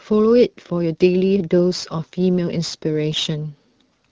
follow IT for your daily dose of female inspiration